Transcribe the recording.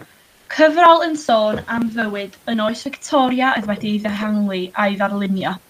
Cyfrol yn sôn am fywyd yn oes Victoria wedi ei ddehongli a'i ddarlunio.